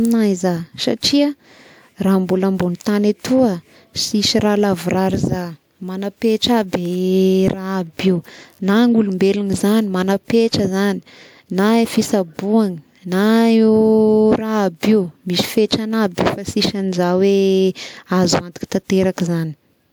amignà iza satria raha mbola ambony tagny etoa sisy raha lavorary zah, manapetra aby raha aby io, na ny olombelogna zagny manapetra zagny, na i fisaboagna na io raha aby io misy fetragny aby io fa sisy anzao hoe azo antoky tanteraka izagny.